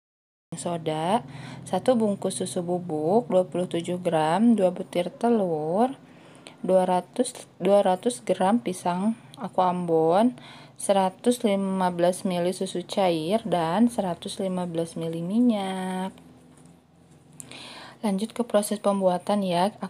soda, satu bungkus susu bubuk 27 gram, 2 butir telur, 200 200 gram pisang aku Ambon, 115 ml susu cair dan 115 ml minyak. Lanjut ke proses pembuatan ya.